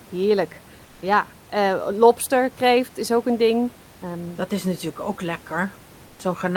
Heerlijk. Ja, uh, eh, lobster, kreeft is ook een ding. Ehm, dat is natuurlijk ook lekker. Zo'n